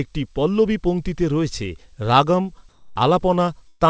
একটি পল্লবী পংক্তিতে রয়েছে রাগম, আলাপনা,